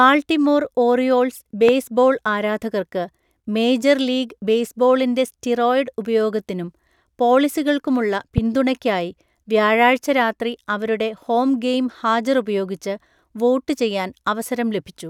Baltimore Orioles baseball ആരാധകർക്ക് major league ബേസ്ബോളിന്റെ steroid ഉപയോഗത്തിനും പോളിസികൾക്കുമുള്ള പിന്തുണയ്‌ക്കായി വ്യാഴാഴ്ച രാത്രി അവരുടെ ഹോം ഗെയിം ഹാജർ ഉപയോഗിച്ച് വോട്ടുചെയ്യാൻ അവസരം ലഭിച്ചു.